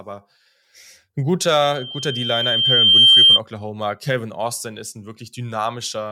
aber ein guter, guter D-Liner, Imperial Winfrey von Oklahoma. Calvin Austin ist ein wirklich dynamischer